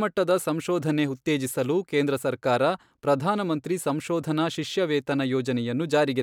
ಗುಣಮಟ್ಟದ ಸಂಶೋಧನೆ ಉ್ತತೇಜಿಸಲು ಕೇಂದ್ರ ಸರ್ಕಾರ, ಪ್ರಧಾನ ಮಂತ್ರಿ ಸಂಶೋಧನಾ ಶಿಷ್ಯವೇತನ ಯೋಜನೆಯನ್ನು ಜಾರಿಗೆ